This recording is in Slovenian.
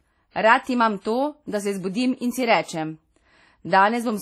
Rad imam to, da se zbudim in si rečem: 'Danes bom